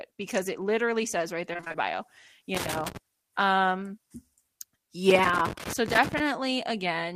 Because it literally says right there in my bio, you know, um, yeah. So definitely, again,